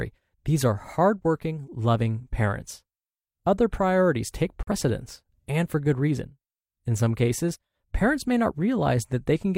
these are hardworking, loving parents. Other priorities take precedence, and for good reason. In some cases, parents may not realize that they can